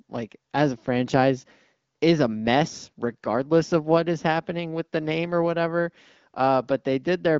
like as a franchise is a mess regardless of what is happening with the name or whatever uh, but they did their